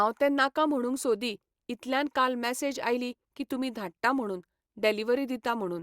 हांव तें नाका म्हणूंक सोदी इतल्यान काल मेसॅज आयली की तुमी धाडटा म्हणून, डेलिव्हरी दिता म्हणून.